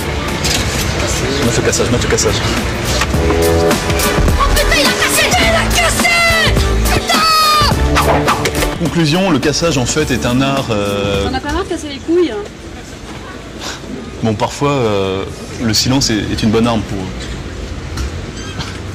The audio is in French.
Mets cassage, Mathieu cassage. Oh putain, il a cassé Il a cassé Putain Conclusion, le cassage, en fait, est un art... Euh, On n'a pas marre de casser les couilles. Hein. Bon, parfois, euh, le silence est, une bonne arme pour